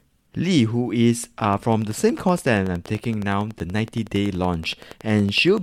Leigh, who is uh, from the same course that I'm taking now, the 90 day launch, and she'll